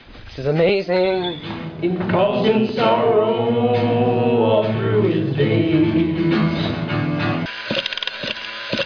This is amazing. In constant sorrow all through his days.